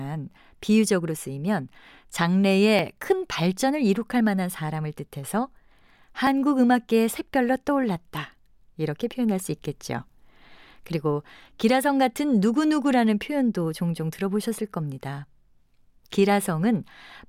비유적으로 쓰이면 장래에 큰 발전을 이룩할 만한 사람을 뜻해서 한국 음악계의 샛별로 떠올랐다. 이렇게 표현할 수 있겠죠. 그리고 기라성 같은 누구누구라는 표현도 종종 들어보셨을 겁니다. 기라성은